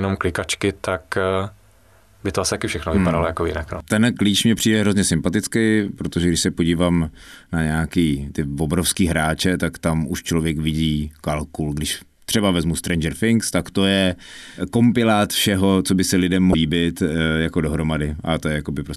jenom klikačky, tak eh, by to asi taky všechno hmm. vypadalo hmm. jako jinak. No. Ten klíč mě přijde hrozně sympatický, protože když se podívám na nějaký ty obrovský hráče, tak tam už člověk vidí kalkul, když třeba vezmu Stranger Things, tak to je kompilát všeho, co by se lidem mohlo líbit eh, jako dohromady. A to je jako by prostě